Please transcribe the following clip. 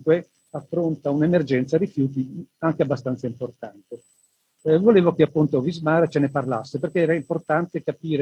affronta un'emergenza rifiuti anche abbastanza importante. Eh, volevo che appunto Vismara ce ne parlasse perché era importante capire